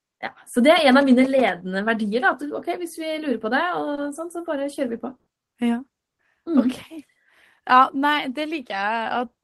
Ja, så det er en av mine ledende verdier. Da, at ok, hvis vi lurer på det, og sånn, så bare kjører vi på. Ja, mm. ok. Ja, nei, det liker jeg. At